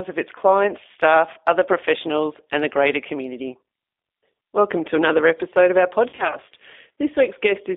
of its clients, staff, other professionals, and the greater community. Welcome to another episode of our podcast. This week's guest is